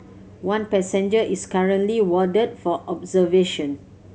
one passenger is currently warded for observation